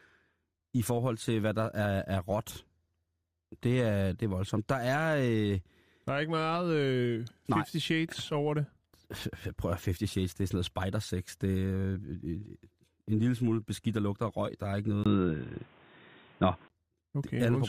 i forhold til, hvad der er, er råt, det er, det er voldsomt. Der er... Øh, der er ikke meget øh, 50 nej. Shades over det? Prøv at 50 Shades, det er sådan noget spider-sex. Det er øh, øh, en lille smule beskidt og lugter røg. Der er ikke noget... Øh, Nå, okay, andet,